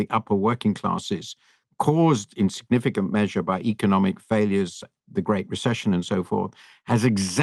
the upper working classes, caused in significant measure by economic failures, the Great Recession, and so forth, has